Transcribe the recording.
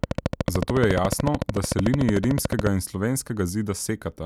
Zato je jasno, da se liniji rimskega in slovenskega zida sekata.